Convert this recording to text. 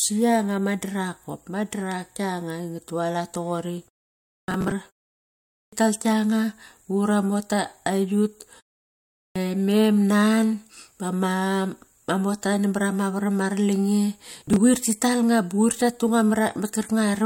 yanga ma darak qop ma darak kianga ngat tualat toqori. Quir anga mar, quir tital kianga, ura mota, eiyut mem nan, ama mota namar ama varam ara lange. Da quir tital nga, ba quir tatu nga mat karkanga ara